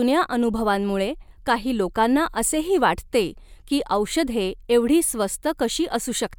जुन्या अनुभवांमुळे काही लोकांना असेही वाटते की औषधे एवढी स्वस्त कशी असू